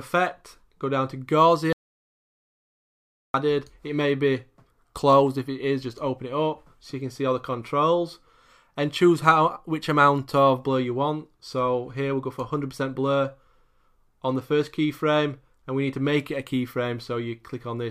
effect, go down to Gaussian, added. It may be closed, if it is, just open it up so you can see all the controls and choose how which amount of blur you want. So here we'll go for 100% blur on the first keyframe and we need to make it a keyframe so you click on this